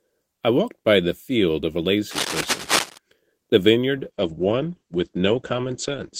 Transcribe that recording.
I walked by the field of a lazy person, the vineyard of one with no common sense.